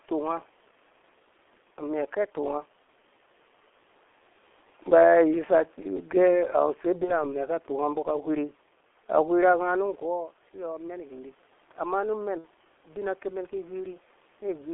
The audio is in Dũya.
ihwaitongaamɛ katonga inha iyisa igɛ awu use ubina amɛ akatonga umbɔ aka agwirhi agwirhi unga nu ungɔɔ si iwea umen igwirhi amenu umen abin akimen ki agwerhi ume igwirhi